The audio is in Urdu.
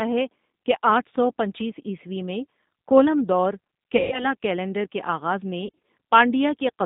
ہے کہ آٹھ سو پنچیس عیسوی میں کولم دور، کیلنڈر، کے آغاز نے پانڈیا کے